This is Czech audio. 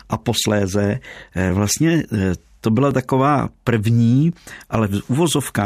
a posléze vlastně to byla taková první, ale v uvozovkách